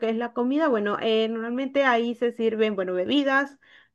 que es la comida, bueno, eh, normalmente ahí se sirven, bueno, bebidas,